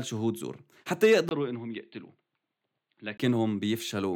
شهود زور حتى يقدروا انهم يقتلوه لكنهم بيفشلوا